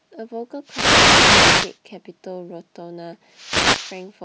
a vocal crowd inside the state capitol rotunda is Frankfort